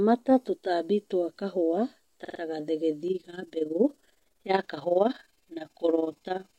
Ramata tũtambi twa kahũa ta gathegethi ga mbegũ ya kahũa na kũrota